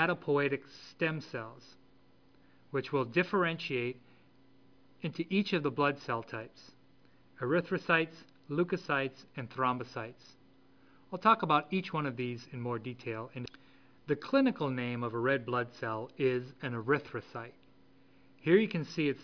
hematopoietic stem cells, which will differentiate into each of the blood cell types erythrocytes, leukocytes, and thrombocytes. I'll talk about each one of these in more detail. The clinical name of a red blood cell is an erythrocyte. Here you can see its